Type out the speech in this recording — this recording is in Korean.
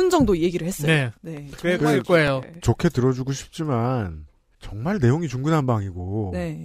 정도 얘기를 했어요. 네. 네. 그그 거예요. 네. 좋게 들어주고 싶지만 정말 내용이 중구난방이고 네.